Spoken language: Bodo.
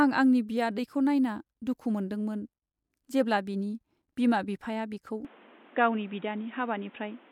आं आंनि बियादैखौ नायना दुखु मोनदोंमोन जेब्ला बिनि बिमा बिफाया बिखौ गावनि बिदानि हाबानिफ्राय